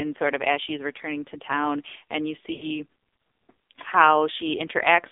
sort of as she's returning to town, and you see how she interacts